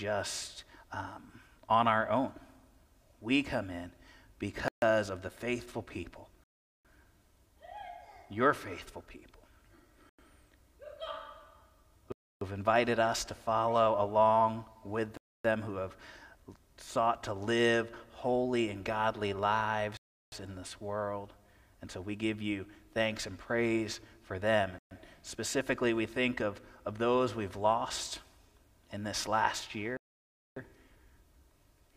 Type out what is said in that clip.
just um, on our own. We come in because of the faithful people, your faithful people, who've invited us to follow along with them, who have sought to live holy and godly lives in this world. And so we give you thanks and praise for them. Specifically, we think of, of those we've lost in this last year,